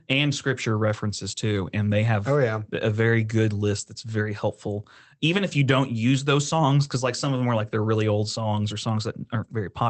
and scripture references too. And they have oh, yeah. a very good list that's very helpful. Even if you don't use those songs, because like some of them are like they're really old songs or songs that aren't very